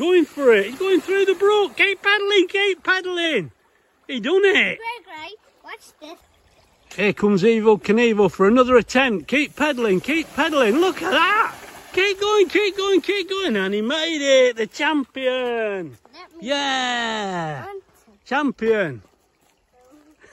going for it. He's going through the brook. Keep paddling, keep paddling. He done it. watch this. Here comes Evil Knievel for another attempt. Keep paddling, keep paddling. Look at that. Keep going, keep going, keep going. And he made it, the champion. Yeah. Champion.